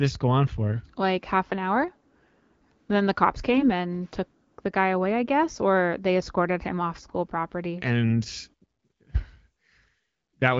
this go on for? Like half an hour. And then the cops came and took the guy away, I guess, or they escorted him off school property. And that